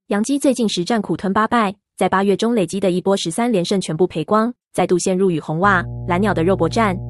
洋基最近实战苦吞八败。在八月中累积的一波十三连胜全部赔光，再度陷入与红袜、蓝鸟的肉搏战。